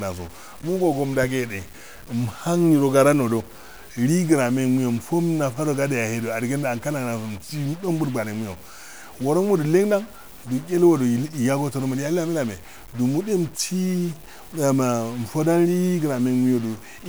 engango mo- mogondam ge muham nyiro yarandodo liye gramenginoyo mfo nafa rogodelo adigendo woro gimo miyagosodomilyali lamelame mot usii liyigrame ngimoyo du